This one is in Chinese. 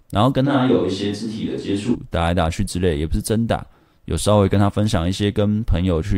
然后跟他有一些肢体的接触，打来打去之类，也不是真打。有稍微跟他分享一些跟朋友